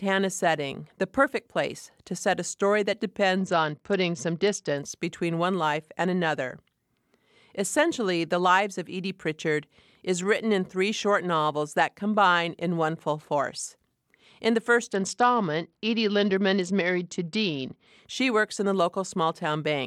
Montana setting, the perfect place to set a story that depends on putting some distance between one life and another. Essentially, The Lives of Edie Pritchard is written in three short novels that combine in one full force. In the first installment, Edie Linderman is married to Dean. She works in the local small town bank.